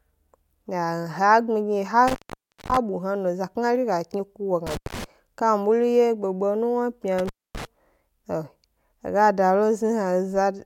ga gna ha gbmigni ha ɓu hna no za knari ga kni ku wo gna kawulu 'wye gbegbe nuwna pynanto, he ga da lo ezni hna eza,